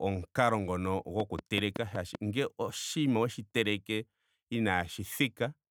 omukalo ngoka goku teleka. shaashi ngele oshinima weshi teleke inaashi thika